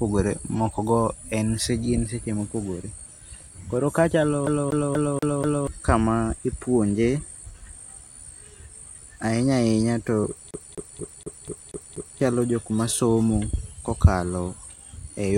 mopogore mokogo .